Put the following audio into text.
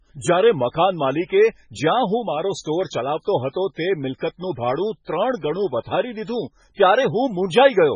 જ્યારે મકાન માલિકે જ્યાં હું મારો સ્ટોર ચલાવતો હતો તે મિલકતનું ભાડું ત્રણ ગણું વધારી દીધું, ત્યારે હું મૂંઝાઈ ગયો.